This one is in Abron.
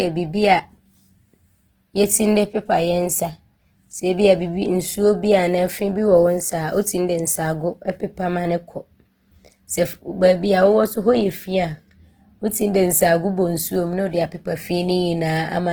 bibi a yɛtim de pepa yɛ nsa sɛ ebia nsuo bi anaa fii wɔ wo nsa a, wotim de nsaago pepa ma ne kɔ. Sɛ baabi a wowɔ so hɔ yɛ fii a, wotim de nsaago bɔ nsuom ne wode apepa fii ne nyinaa ama